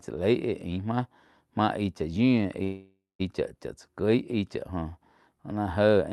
chá lei gi ain máh, máh aig chá yiuh aíh cha-cha tsá kieg cha joh náh